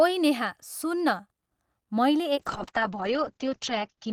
ओेइ नेहा सुन् न, मैले एक हप्ता भयो त्यो ट्र्याक